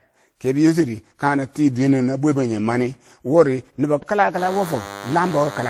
kebo yeechuri kanghe no tiiduweneu no bwe bangjighe mani wori nubo kila kala wofo, labbo ke kelaka